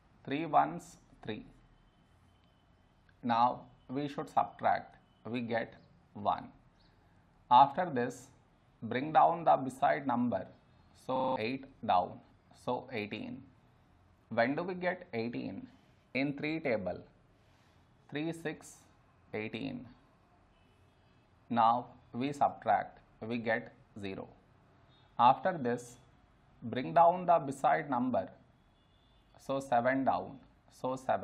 3 ones 3. Now we should subtract, we get 1. After this, bring down the beside number, so 8 down, so 18. When do we get 18? In 3 table, 3, 6, 18. Now we subtract, we get 0. After this, bring down the beside number, so 7 down, so 7